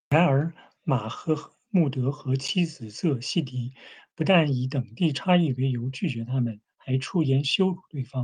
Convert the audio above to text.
然而，马赫穆德和妻子仄·西蒂不但以等第差异为由拒绝他们，还出言羞辱对方